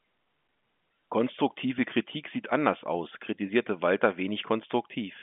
Konstruktive Kritik sieht anders aus, kritisierte Walter wenig konstruktiv.